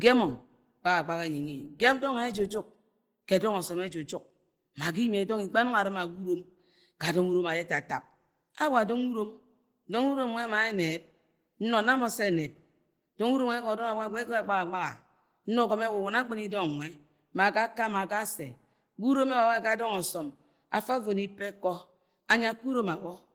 gẹ mọ gbahagbaha ẹnyi nny gẹ dọng yẹ ejujuk gẹ dọng ọsọm ejujuk ma ga imie dong ma egbẹ anung arɨm a wa urona ga dọng unom awo ẹtatap awa dong urom, dọnv urom nwẹ ẹma ẹnẹb nọ na mọ sẹ enẹb nọ gọmọ ẹwuwuni egbɨmi dọng nwẹ, ma ga aka ma ga asẹ gbẹ urom ẹwa wa ga dọng ọsọm afa avono ipa ẹkọ anyi asẹ urom awo